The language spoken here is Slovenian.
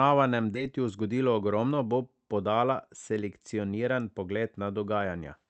obravnavanem desetletju zgodilo ogromno, bo podala selekcioniran pogled na dogajanja.